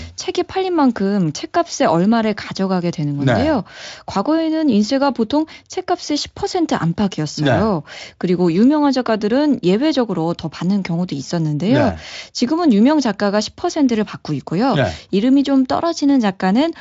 책이 팔린 만큼 책값에 얼마를 가져가게 되는 건데요. 네. 과거에는 인쇄가 보통 책값의 10% 안팎이었어요. 네. 그리고 유명한 작가들은 예외적으로 더 받는 경우도 있었는데요. 네. 지금은 유명 작가가 10%를 받고 있고요. 네. 이름이 좀 떨어지는 작가는